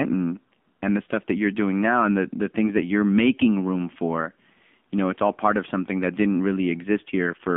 Denton and the stuff that you're doing now and the the things that you're making room for, you know it's all part of something that didn't really exist here for